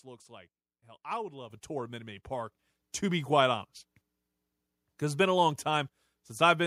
looks like. Hell, I would love a tour of Minute Maid Park, to be quite honest, because it's been a long time since I've been